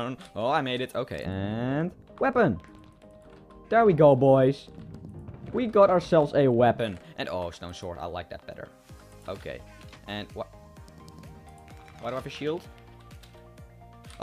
Oh, I made it, okay, and weapon. There we go, boys. We got ourselves a weapon. And oh, stone sword. I like that better. Okay. And what? Why do I have a shield?